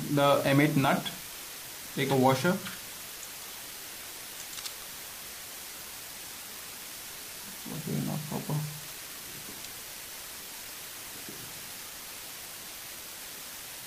the M8 nut take a washer